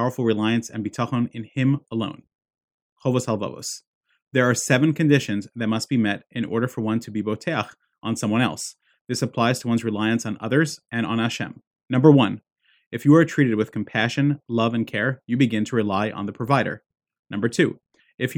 powerful reliance and bitachon in Him alone. Chovos halvavos. There are seven conditions that must be met in order for one to be boteach on someone else. This applies to one's reliance on others and on Hashem. Number one, if you are treated with compassion, love, and care, you begin to rely on the provider. Number two, if